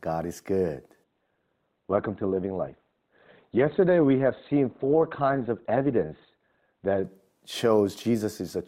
God is good. Welcome to Living Life. Yesterday, we have seen four kinds of evidence that shows Jesus is a